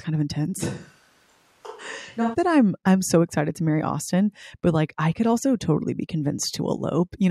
kind of intense. Not that I'm I'm so excited to marry Austin, but like I could also totally be convinced to elope. You